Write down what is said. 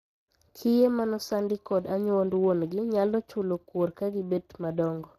Kiye ma nosandi kod anyuond wongi nyalo chulo kuor ka gibet madongo.